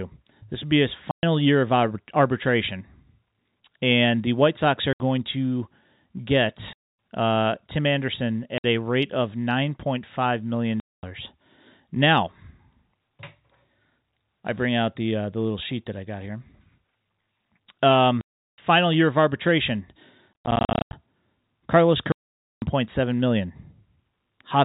This would be his final year of arbitration, and the White Sox are going to get uh, Tim Anderson at a rate of 9.5 million dollars. Now, I bring out the uh, the little sheet that I got here. Um, final year of arbitration. Uh, Carlos Correa, point seven million. Javy